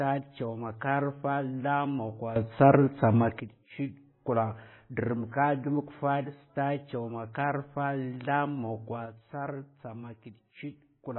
Staɗ, chaw, makar, fad, zlam, mokwa, tsarrd, tsamakid, chudè, kulla. dr'mka d'mbuk fad. stad, chaw, makar, fad, zlam, mokwa, tsarrd, tsamakid, chudè, kulla.